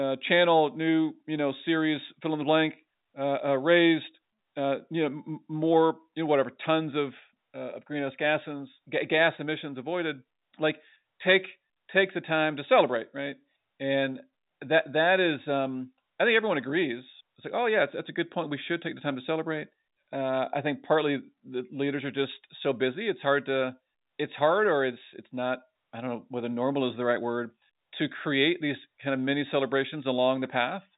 uh, channel, new you know series, fill in the blank, uh, uh, raised uh, you know m- more you know whatever tons of uh, of greenhouse gases g- gas emissions avoided. Like take take the time to celebrate, right? And that that is um, I think everyone agrees. It's like oh yeah, it's, that's a good point. We should take the time to celebrate. Uh, I think partly the leaders are just so busy; it's hard to it's hard or it's it's not i don't know whether normal is the right word to create these kind of mini celebrations along the path